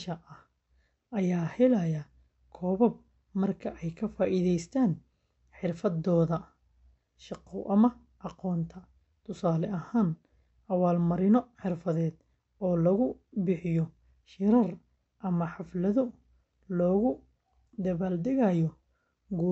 ah ayaa helaya koobab marka ay ka faa’iidaystaan xirfadooda shaqo ama aqoonta, tusaale ahaan, abaalmarinno xirfadeed oo lagu bixiyo shirar ama xaflado loogu dabaaldegayo